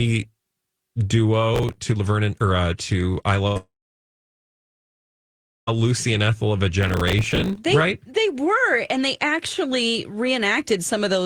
duo to Laverne and, or uh, to I Love a Lucy and Ethel of a generation, they, right? They were, and they actually reenacted some of